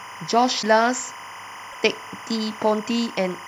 Joseph Elias Ted De Ponti and